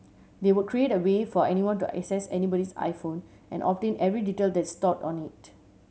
they would create a way for anyone to access anybody's iPhone and obtain every detail that's stored on it